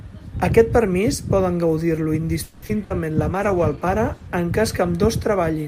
Aquest permís poden gaudir-lo indistintament la mare o el pare en cas que ambdós treballin.